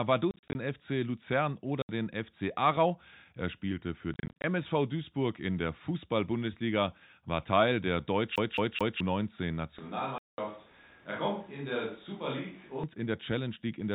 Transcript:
Vaduz, den FC Luzern oder den FC Aarau. Er spielte für den MSV Duisburg in der Fußball-Bundesliga, war Teil der deutschen U19-Nationalmannschaft. Er kommt in der Super League und in der Challenge League in der